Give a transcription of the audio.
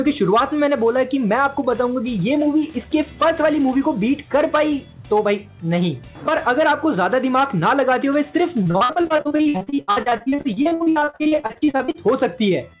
की शुरुआत में मैंने बोला की मैं आपको बताऊंगा की ये मूवी इसके फर्स्ट वाली मूवी को बीट कर पाई तो भाई नहीं पर अगर आपको ज्यादा दिमाग ना लगाते हुए सिर्फ नॉर्मल बातों पे ही हंसी आ जाती है तो ये मूवी आपके लिए अच्छी साबित हो सकती है